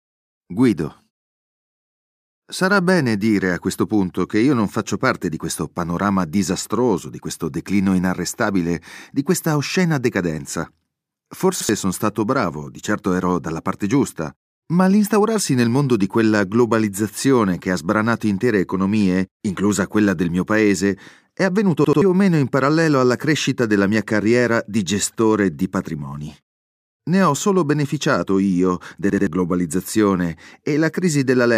Guido. Sarà bene dire a questo punto che io non faccio parte di questo panorama disastroso, di questo declino inarrestabile, di questa oscena decadenza. Forse sono stato bravo, di certo ero dalla parte giusta, ma l'instaurarsi nel mondo di quella globalizzazione che ha sbranato intere economie, inclusa quella del mio paese, è avvenuto più o meno in parallelo alla crescita della mia carriera di gestore di patrimoni. Ne ho solo beneficiato io della globalizzazione e la crisi della